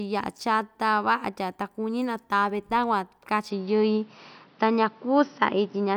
ya'a chata va'a tya ta kuñi natave takuan kachi yɨɨ‑i ta ñaku sa'i tyi